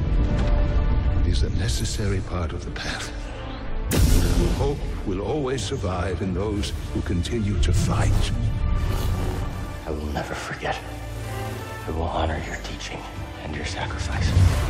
It is a necessary part of the path. Hope will always survive in those who continue to fight. I will never forget. I will honor your teaching and your sacrifice